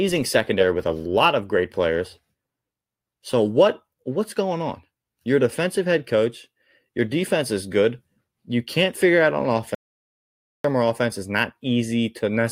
secondary with a lot of great players. So what what's going on? Your defensive head coach, your defense is good. You can't figure out on offense Shurmur offense is not easy to